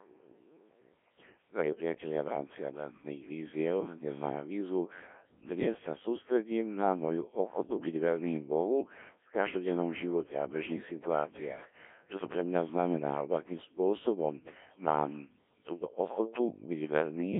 Drahí priatelia, v rámci adventných víziev dnes máme výzvu Dnes sa sústredím na moju ochotu byť verným Bohu v každodennom živote a bežných situáciách. Čo to pre mňa znamená, alebo akým spôsobom mám túto ochotu byť verným